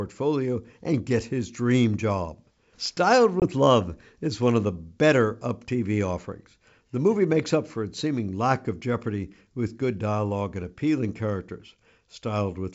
portfolio and get his dream job. Styled with Love is one of the better Up TV offerings. The movie makes up for its seeming lack of jeopardy with good dialogue and appealing characters. Styled with